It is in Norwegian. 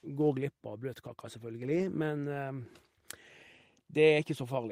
Går glipp av bløtkaka, selvfølgelig, men det er ikke så farlig